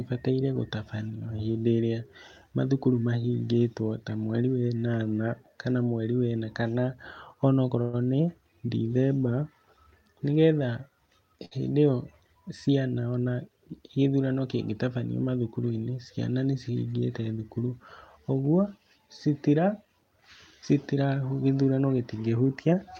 gĩbataire gũtabanio rĩria macukuru mahingĩtwo ta mweri we nana kana mweri wena kana ono ngorwo nĩ ndithemba ,nĩgetha hĩndĩ ĩyo ciana ona gĩthũrano kĩngĩ tabanio macukuru-inĩ ciana nĩ cihigite cukuru ũgũo gĩthũrano gĩtĩngĩhũtia